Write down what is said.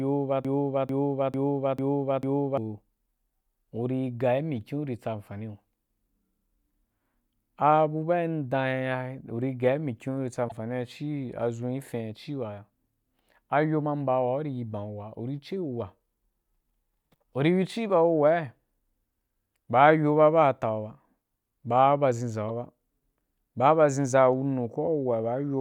do u ri ga ki mikum’u u rì tsa amfani iyo abu baa m dan ya u ri ga gi mky m u uri tsa amfani kiyo aʒun gi fin’a ci wa ayo ma mbaa waa u ri ban uwa uri ce uwa u rì bi ci ba uwai baa yòu ba ɓa atau ba baa ba ʒhenʒau ba, ɓaa baʒhenʒa wa wuru koh wa wuwa ba baa ayo